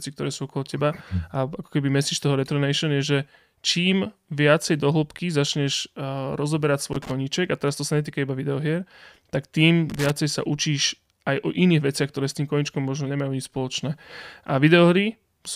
veci, ktoré sú okolo teba a ako keby message toho retronation je, že čím viacej do hĺbky začneš uh, rozoberať svoj koníček, a teraz to sa netýka iba videohier, tak tým viacej sa učíš aj o iných veciach, ktoré s tým koničkom možno nemajú nič spoločné. A videohry sú